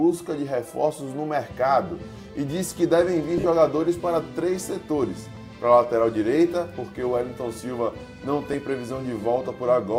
busca de reforços no mercado e disse que devem vir jogadores para três setores. Para a lateral direita, porque o Wellington Silva não tem previsão de volta por agora,